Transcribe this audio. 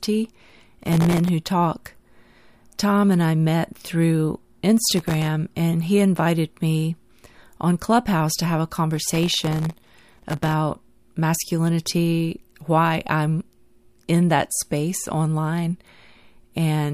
and Men Who Talk. Tom and I met through Instagram, and he invited me on Clubhouse to have a conversation about masculinity, why I'm in that space online, and